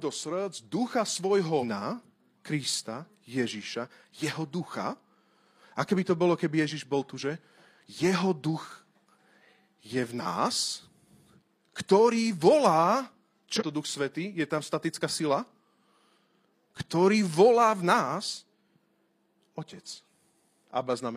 do srdc ducha svojho syna, Krista, Ježiša, jeho ducha. A keby to bolo, keby Ježiš bol tu, že? Jeho duch je v nás, ktorý volá, čo duch svetý? Je tam statická sila? Ktorý volá v nás otec. Aba znamená